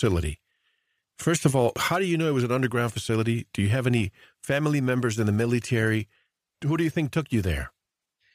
facility First of all, how do you know it was an underground facility? Do you have any family members in the military? Who do you think took you there?